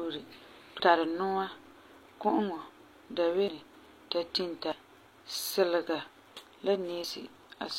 buuri. Tu tari nua, ku'uŋɔ, dawene, tatinta, silega la niisi